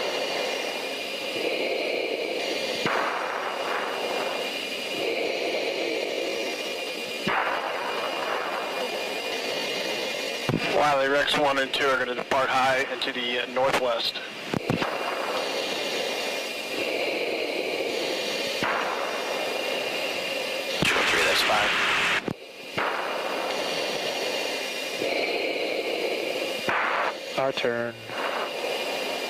Wiley, Rex 1 and 2 are going to depart high into the uh, northwest. Two three, that's fine. Our turn.